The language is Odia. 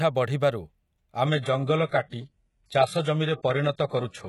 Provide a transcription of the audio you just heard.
ବଢ଼ିବାରୁ, ଆମେ ଜଙ୍ଗଲ କାଟି, ଚାଷ ଜମିରେ ପରିଣତ କରୁଛୁ